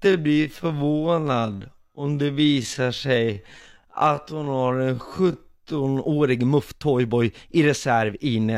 bli förvånad om det visar sig att hon har en 17-årig muff toyboy i reserv i